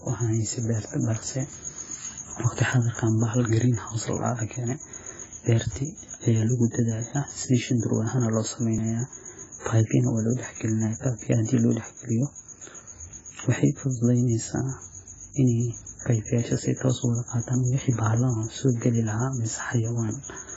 kuahaaneyse beerta balse waqti xaadharkan bahal green house ladaha ayaa lakeene beerti ayaa logudadhalaa sidhi shanduruwa ayaa loo sameynaya pipe ya neh waa loo dax galinaya pipe a ayaa loo sameynaya pipe ya neh waa loo dax galinaya pipe biyaha hadii loodax galiyo waxey fudhudheynesa ini pipe yasha si toos uwadha qataa wixi bahala oo soo gali laha ama xayawaan